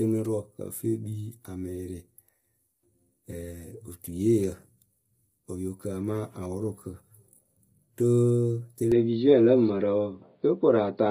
tɨnɨ rɨ wǝ kɨ ǝfɨ ekpii a mɨ yɩrɩ ǝǝ. otuyeeyǝ Oyokǝ amaa awʊrʊkǝ Rɨ televiziɔŋɛ lǝ mǝrǝ wɔɔ, yóo koru ataanɨ